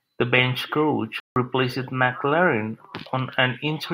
the bench coach, replaced McLaren on an interim